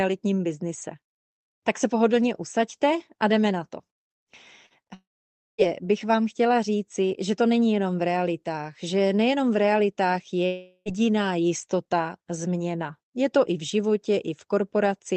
realitním biznise. Tak se pohodlně usaďte a jdeme na to. řadě bych vám chtěla říci, že to není jenom v realitách, že nejenom v realitách je jediná jistota změna. Je to i v životě, i v korporaci